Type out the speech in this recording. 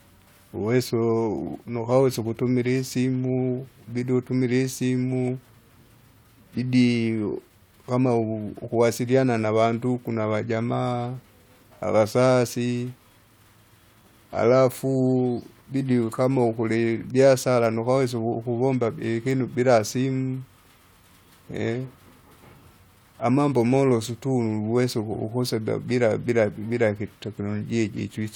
Uwesa u- nukawesa ukutumila isimu, ibidi utumile isimu, ibidiu kama uvu ukuwasiliana ukuwasiliana navandugu navajamaa, avasasi. Alafu ibidi ukama ukuli- jasala nukawesa uku- ukuvomba bi ikinu bila simu, amambo molosu tuluwesa uku- ukuseba bila bila bila kite- kinolojia iji